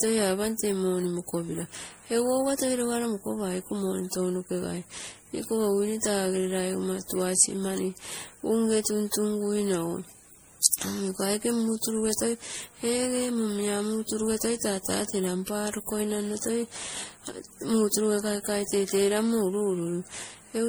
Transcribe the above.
toi apam tee moni mokopira. Esu ouga toi rogaro mokopai iko moni touno kegai iko osuine tegere laioma tuasi mani unse tuntunguinogu. Okammiko aike muturu eg toi eege mumia muturuse toi tatateram parokoinanno muturuge kaikai tete ranmo uru urui egu